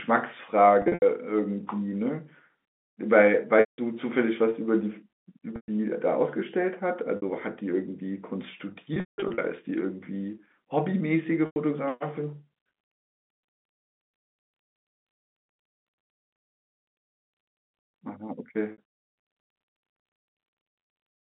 Geschmacksfrage irgendwie, ne? Weil, weißt du zufällig was über die, über die da ausgestellt hat? Also hat die irgendwie Kunst studiert oder ist die irgendwie hobbymäßige Fotografin? Aha, okay.